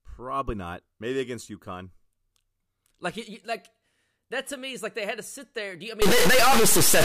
Probably not. Maybe against UConn. Like like that to me is like they had to sit there. Do you, I mean, they, they obviously sat